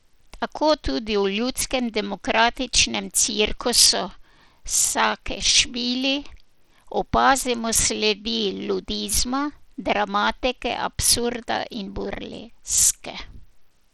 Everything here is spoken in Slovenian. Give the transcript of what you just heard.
Tako tudi v Ljudskem demokratičnem cirkusu Sakešvili opazimo sledi ludizma, dramatike absurda in burleske.